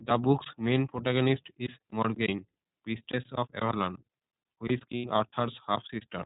The book's main protagonist is Morgaine, priestess of Avalon, who is King Arthur's half-sister.